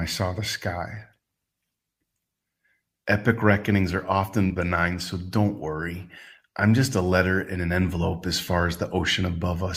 I saw the sky. Epic reckonings are often benign, so don't worry. I'm just a letter in an envelope as far as the ocean above us